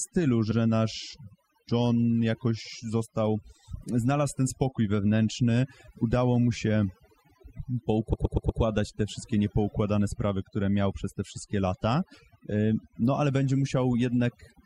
stylu, że nasz John jakoś został, znalazł ten spokój wewnętrzny, udało mu się poukładać te wszystkie niepoukładane sprawy, które miał przez te wszystkie lata. Y, no ale będzie musiał jednak,